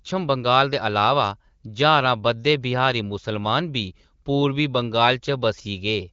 पच्छम-बंगाल दे अलावा, ज्हारां बद्दे बिहारी मुसलमान बी पूरबी बंगाल च बस्सी गे।